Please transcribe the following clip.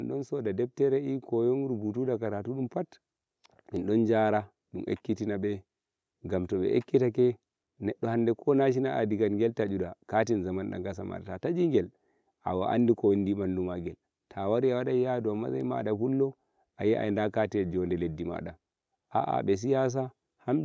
don soda debtere koyon rubutu da karatu dun pat min don jara dun ekkitinabe gam to be ekkitake hadde denno ko nashinal aidikat gel tachuda katin zabe dankasama ta tachigel akandi kowani mandumagel awari awadai yadu eh mashyima sai gia na katiyel jode leddimada aa me shiyasa hamme